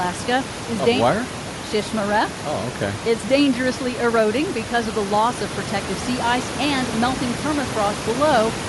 Alaska, is dangerous. Shishmaref. Oh, okay. It's dangerously eroding because of the loss of protective sea ice and melting permafrost below,